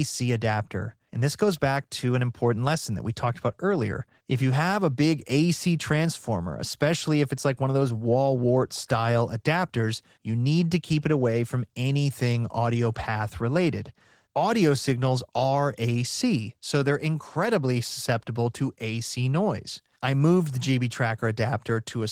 AC adapter. And this goes back to an important lesson that we talked about earlier. If you have a big AC transformer, especially if it's like one of those wall wart style adapters, you need to keep it away from anything audio path related. Audio signals are AC, so they're incredibly susceptible to AC noise. I moved the GB tracker adapter to a